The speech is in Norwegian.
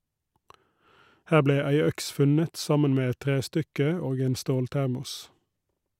Her ble ei øks funnet, sammen med et trestykke og en ståltermos.